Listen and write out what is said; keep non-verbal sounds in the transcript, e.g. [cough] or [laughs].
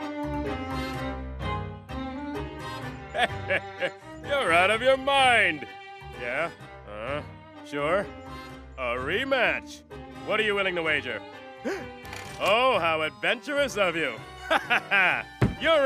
Sure. A rematch. What are you willing to wager? [gasps] oh, how adventurous of you. [laughs] You're